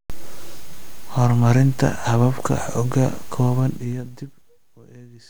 Horumarinta hababka xogta, kooban iyo dib u eegis